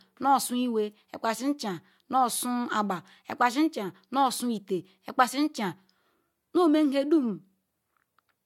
nu suuwe. ekpasi Nchia nusuagha ekpasi Ncha nusuitee elpasi Ncha neme nhedam